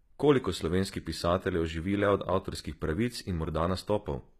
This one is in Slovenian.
Koliko slovenskih pisateljev živi le od avtorskih pravic in morda nastopov?